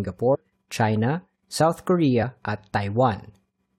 Singapore, China, South Korea at Taiwan.